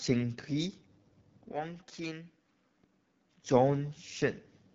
Cheng Kee Wong Keen Bjorn Shen